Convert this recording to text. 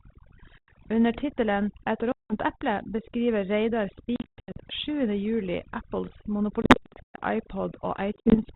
Under tittelen "Et råttent eple" beskriver Reidar Spigseth 7. juli Apples monopolistiske iPod- og iTunes-politikk.